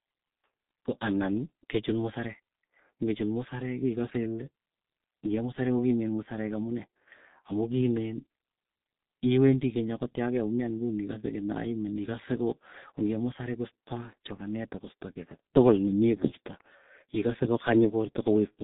go anan gechul. Musarek. ngechul musarek igase ile ngii eeeh musarek igase ile gimen musarek amu nee, amu gimen iwendi geny agot ya geumian inguny igase giy neiimin igase go ngieeh musarek goistoi choganet ago istoi giy agetugul ne mii borto, igase gogawek borto